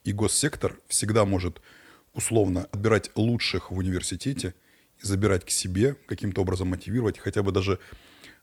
И госсектор всегда может условно отбирать лучших в университете и забирать к себе, каким-то образом мотивировать, хотя бы даже